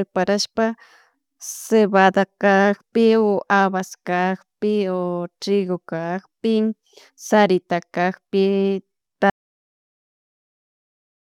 preparashpa cebada kakpi o habas kakpi o trigo kakpi, sarita kakpi,